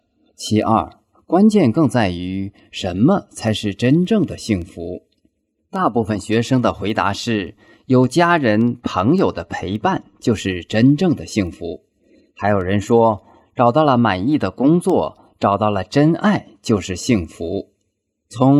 其二，关键更在于什么才是真正的幸福？大部分学生的回答是：有家人、朋友的陪伴就是真正的幸福。还有人说，找到了满意的工作，找到了真爱就是幸福。从